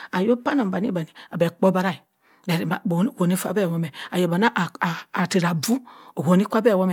ayo kpanong bani bani beh kpo obara eh bong owuni sa bong womeh ayo bani akeraha vuh owoni kabeh wome